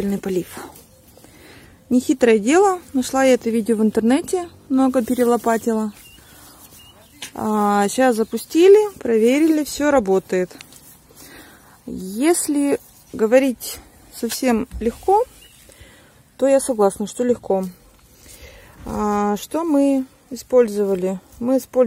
полив. Нехитрое дело. Нашла я это видео в интернете. Много перелопатила. А сейчас запустили, проверили, все работает. Если говорить совсем легко, то я согласна, что легко. А что мы использовали? Мы